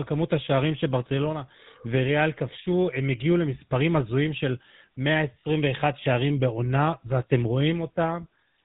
כמות השערים שברצלונה וריאל כבשו, הם הגיעו למספרים הזויים של 121 שערים בעונה, ואתם רואים אותם